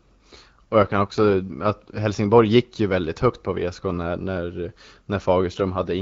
Och jag kan också, att Helsingborg gick ju väldigt högt på VSK när, när, när Fagerström hade